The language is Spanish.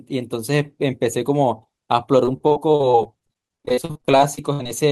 y entonces em, empecé como a explorar un poco esos clásicos en